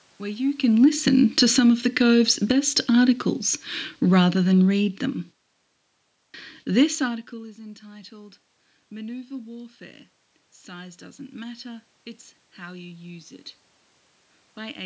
where you can listen to some of the Cove's best articles rather than read them. This article is entitled Maneuver Warfare Size Doesn't Matter, It's How You Use It by